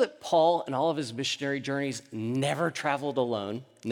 that Paul, and all of his missionary journeys, never traveled alone?